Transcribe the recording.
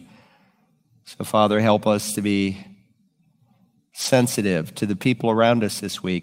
So, Father, help us to be sensitive to the people around us this week,